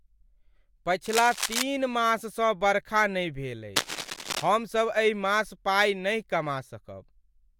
पछिला तीन माससँ बरखा नहि भेल अछि। हमसब एहि मास पाइ नहि कमा सकब।